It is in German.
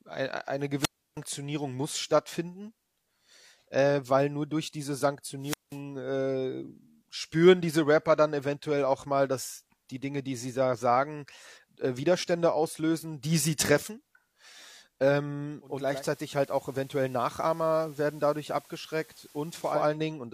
ei- eine gewisse Sanktionierung muss stattfinden, äh, weil nur durch diese Sanktionierung äh, spüren diese Rapper dann eventuell auch mal, dass die Dinge, die sie da sagen, äh, Widerstände auslösen, die sie treffen. Ähm, und gleichzeitig halt auch eventuell Nachahmer werden dadurch abgeschreckt. Und vor allen Dingen, und